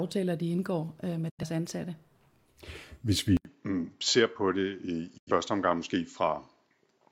aftaler de indgår øh, med deres ansatte. Hvis vi mm, ser på det i, første omgang måske fra